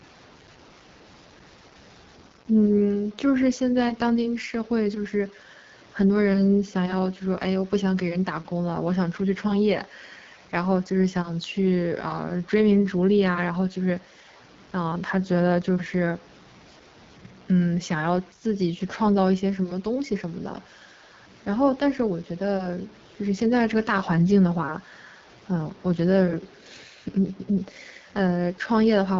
嗯，就是现在当今社会，就是很多人想要就说，哎，我不想给人打工了，我想出去创业，然后就是想去啊、呃追名逐利啊，然后就是，嗯、他觉得就是。嗯，想要自己去创造一些什么东西什么的。然后，但是我觉得，就是现在这个大环境的话，嗯，我觉得，嗯嗯，呃，创业的话，